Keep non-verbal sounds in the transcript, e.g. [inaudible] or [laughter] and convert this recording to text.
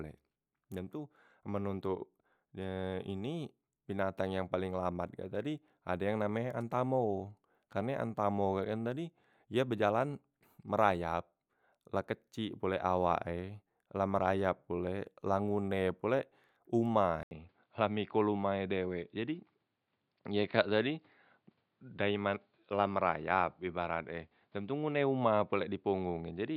pulek. Dem tu men ontok [hesitation] ini binatang yang paleng lambat kak tadi ade yang name e antamo, karne antamo kak kan tadi ye bejalan merayap, la kecik pulek awak e, la merayap pulek, la ngune pulek umai, la mikol umai dewek, jadi ye kak tadi dayi man la merayap ibarat e, dem tu ngune umah pulek di ponggong e, jadi